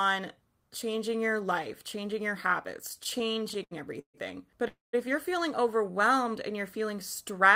on changing your life, changing your habits, changing everything. But if you're feeling overwhelmed and you're feeling stressed